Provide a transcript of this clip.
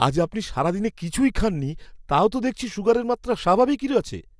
আজ আপনি সারাদিনে কিছুই খাননি তাও তো দেখছি সুগারের মাত্রা স্বাভাবিকই আছে!